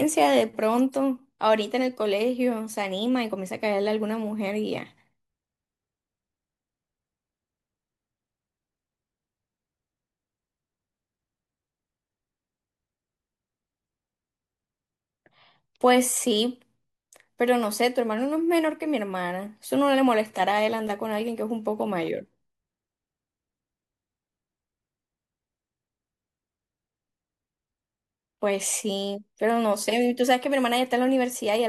de pronto, ahorita en el colegio se anima y comienza a caerle a alguna mujer y ya. Pues sí, pero no sé, tu hermano no es menor que mi hermana. Eso no le molestará a él andar con alguien que es un poco mayor. Pues sí, pero no sé, tú sabes que mi hermana ya está en la universidad y él